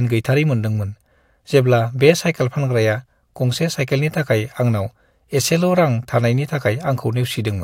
गैथारै मोन्दोंमोन, जेब्ला बे साइकेल फानग्राया गंसे साइकेलनि थाखाय आंनाव एसेल' रां थानायनि थाखाय आंखौ नेवसिदोंमोन।